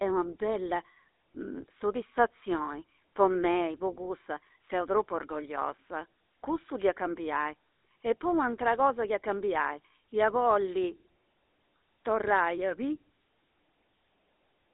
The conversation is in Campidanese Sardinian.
est una bella soddisfazioni po mei, po cussa, seu tropu orgogliosa. Cussu dd'ia cambiai. E poi u'atera cosa chi ia cambiai, ia bolli torrai a biri